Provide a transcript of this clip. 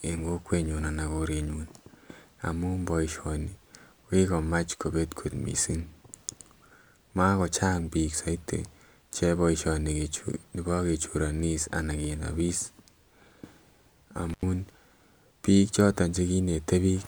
en kokwenyun anan korenyun amun boisioni kokikomach kobet kot misink, makochang bik soiti cheyoe boisionichu bo kechoronis anan kenobis amun bik choton chekinete bik